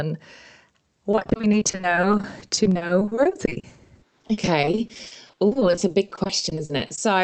and what do we need to know to know Rosie? Okay. Oh, it's a big question, isn't it?